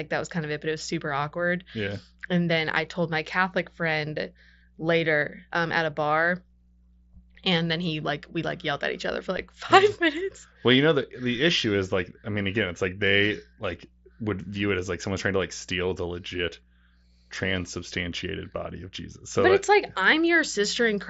like that was kind of it, but it was super awkward. Yeah. And then I told my Catholic friend later um, at a bar and then he like we like yelled at each other for like five minutes. Well, you know the the issue is like I mean again it's like they like would view it as like someone's trying to like steal the legit transubstantiated body of Jesus. So, but like, it's like I'm your sister in